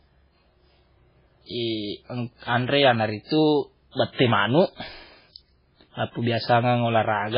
eng- anre yanaritu bette manuq napubiasangeng olahraga